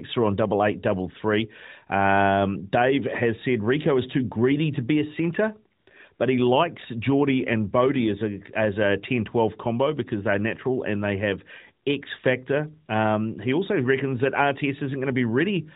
through on double eight double three. Um, Dave has said Rieko is too greedy to be a centre, but he likes Jordie and Bodie as a as a 10-12 combo because they're natural and they have X factor. Um, he also reckons that RTS isn't going to be ready